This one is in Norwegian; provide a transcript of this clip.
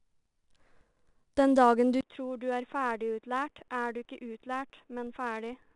Den dagen du tror du er ferdigutlært er du ikke utlært , men ferdig.